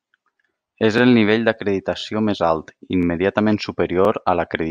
És el nivell d'acreditació més alt, immediatament superior a